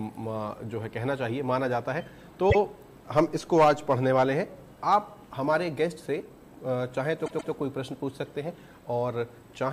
जो है कहना चाहिए माना जाता है तो हम इसको आज पढ़ने वाले हैं आप हमारे गेस्ट से चाहें तो कोई प्रश्न पूछ सकते हैं और चाहें